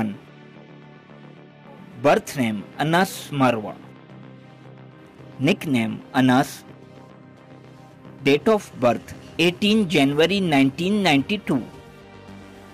1 Birth name Anas Marwa. Nickname Anas. Date of birth 18 January 1992.